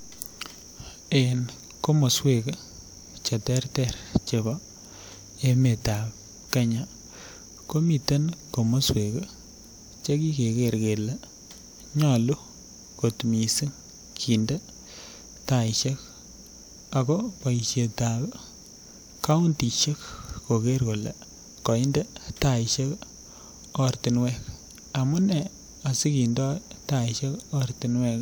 En komoswek cheterter chebo emetab kenya komiten komoswek chekikeker kele nyolu kot missing kindee taisiek ako boisietab countisiek koker kole koindee taisiek ortinwek amune asikindoo taisiek ortinwek